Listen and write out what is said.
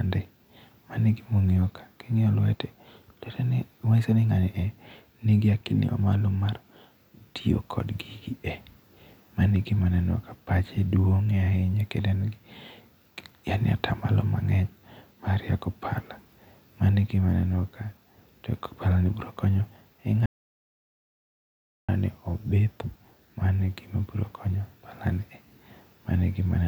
mano e gimong'iyo ka. King'iyo lwete, manyiso ni ng'ani e nigi akili mamalo mar tiyo kod gigi e. Mano e gima aneno ka pache duong' e ahinya, kendo en gi yaani atamalo mang'eny mar riago pala. Mano e gima neno ka, to pala ni bro konyo e ng'ado ni obith. Mano e gima bro konyo pala ni e. Mano e gima